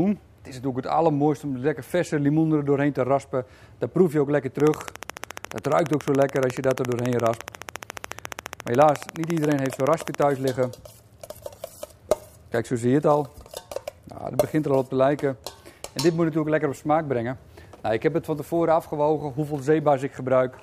Het is natuurlijk het allermooiste om lekker verse limoen er doorheen te raspen. Dat proef je ook lekker terug. Dat ruikt ook zo lekker als je dat er doorheen raspt. Maar helaas, niet iedereen heeft zo'n raspje thuis liggen. Kijk, zo zie je het al. Nou, dat begint er al op te lijken. En dit moet natuurlijk lekker op smaak brengen. Nou, ik heb het van tevoren afgewogen hoeveel zeebaars ik gebruik.